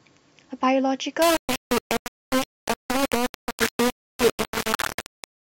A biological vaccine administers A small dose of the disease to build immunity